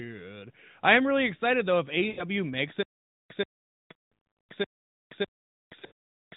I am really excited though if AEW makes it